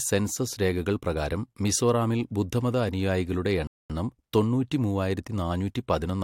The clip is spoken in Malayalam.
സെൻസസ് രേഖകൾ പ്രകാരം മിസോറാമിൽ ബുദ്ധമത അനുയായികളുടെ എണ്ണം തൊണ്ണൂറ്റി മൂവായിരത്തി നാന്നൂറ്റി പതിനൊന്നാണ്.